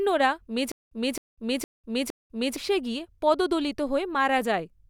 অন্যরা মেঝেতে পিশে গিয়ে পদদলিত হয়ে মারা যায়।